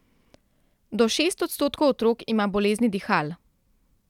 Do šest odstotkov otrok ima bolezni dihal.